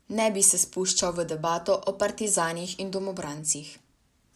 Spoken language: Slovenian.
Ne bi se spuščal v debato o partizanih in domobrancih.